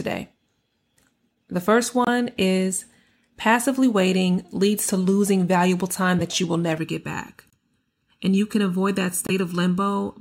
today. The first one is passively waiting leads to losing valuable time that you will never get back. And you can avoid that state of limbo